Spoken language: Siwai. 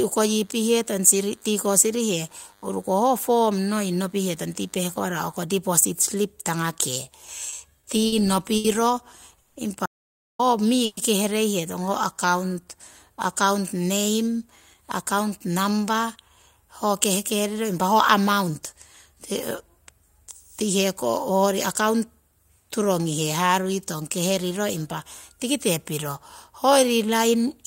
ukoyi pihetong siri tiko sirihe urukoh ho form noi nopihetong tii pehko'ra dipositi slip tangake, tii nopiro impa ho mii kehurihetong account name, account number, kehukehu riro impa ho amount tiko heko hoyori account turongihe haruitong kehuriro tikite impa tikite piro hoyri line